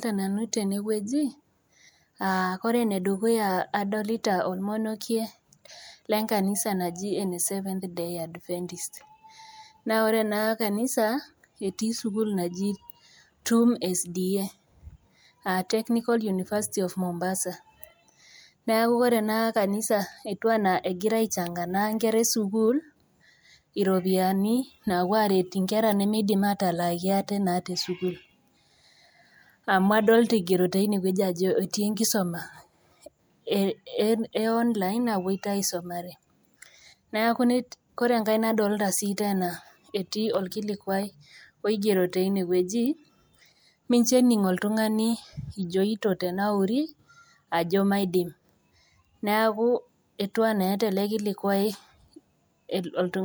nanu tenewueji uh kore enedukuya adolita olmonokie lenkanisa naji ene seventh day advenntist naa ore ena kanisa etii sukuul naji TUM SDA uh technical university of mombasa neaku ore ena anisa etiu anaa egira aichanga naa inkera esukuul iropiani naapuo aret inkera nemidim atalaaki ate naa tesukuul amu adolta eigero tinewueji ajo etii enkisoma e online napuoito aisumare ore enkae nadolta sii tena etii olkilikuai oigero teinewueji mincho ening oltung'ani ijoito tenauri ajo maidim neaku etiu enaa eeta ele kilikuai el oltung'ani